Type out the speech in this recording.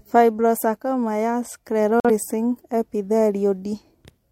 Fibrosarcoma ya sclerosing epithelioid.